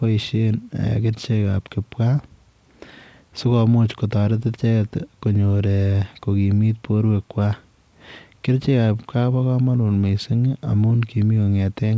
keboishen kerchek ap kipkaa sikomuch kotoret icheket kokimit borwek kwach kerchek ap kipkaa Kobo komonut mising amun kimi kongeten